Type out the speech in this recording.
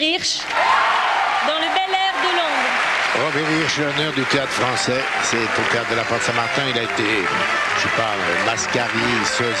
Hirsch dans le Robert Hirsch, l'honneur du Théâtre français. C'est au Théâtre de la Porte Saint-Martin. Il a été, je pas, Mascari, Sosie,